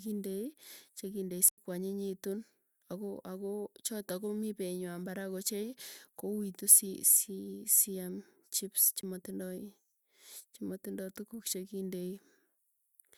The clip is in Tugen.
chekindei chekindei sukwanyinyitun, ako ako chotok komii peiywai parak ochei. Kouitu si si sii siam chips chimatindoi chimatindo tuguk chekiindei.